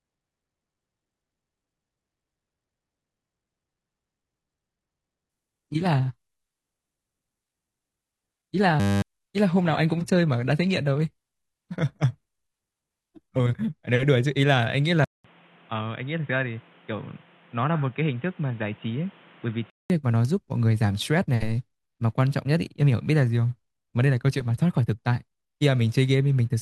Ý là ý là ý là hôm nào anh cũng chơi mà đã thấy nghiện đâu ấy. ừ, nói đùa chứ ý là anh nghĩ là ờ, anh nghĩ là thực ra thì kiểu nó là một cái hình thức mà giải trí ấy. Bởi vì chính cái việc mà nó giúp mọi người giảm stress này mà quan trọng nhất ý, em hiểu biết là gì không? Mà đây là câu chuyện mà thoát khỏi thực tại. Khi mà mình chơi game thì mình thực